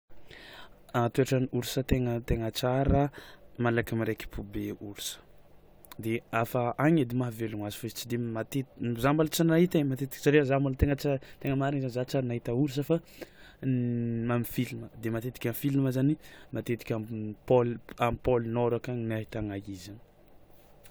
Toetran'ny oursa taigna taigna tsaraa, malaky miraiki-po be oursa de afa agny edy mahavelogno azy fa izy tsy de mate- zah mbola tsy nahita ay matetiky satria zah mbola taigna tsy ary taigna marigny zany zah tsy ary nahita oursa fa amin'ny filma de matetiky amin'ny filma zanyy matetiky amin'ny pôle amin'ny pôle nord akagny no ahitagna izigny.